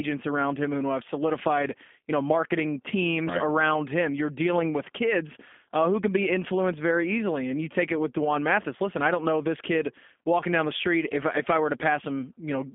agents around him and who have solidified you know marketing teams right. around him. You're dealing with kids uh, who can be influenced very easily. And you take it with Dwan Mathis. Listen, I don't know this kid walking down the street if if I were to pass him, you know,